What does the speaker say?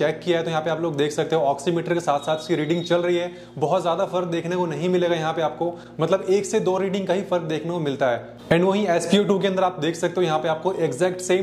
check किया है तो यहाँ पे आप लोग देख सकते हो ऑक्सीमीटर के साथ साथ उसकी रीडिंग चल रही है बहुत ज्यादा फर्क देखने को नहीं मिलेगा यहाँ पे आपको मतलब एक से दो रीडिंग का ही फर्क देखने को मिलता है एंड वही एसपीयू टू के अंदर आप देख सकते हो यहाँ पे आपको एक्जैक्ट सेम